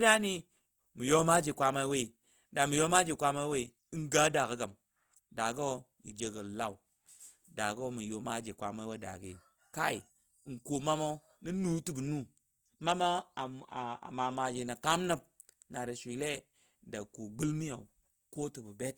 mə yɔ maaji kwaama woi n gə adago gəm dago ji jau go Lau dago mə yo maaji kwaamai adgi n kuwo mamo nu sabe nu mamo a ma maaji jəbo kamnəb don se ja ko gul miyau ko nwalami